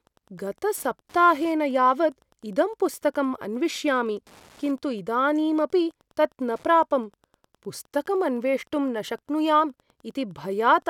गतसप्ताहेन यावद् इदं पुस्तकं अन्विष्यामि किन्तु इदानीमपि तत् न प्रापम्। पुस्तकम् अन्वेष्टुं न शक्नुयाम् इति भयात्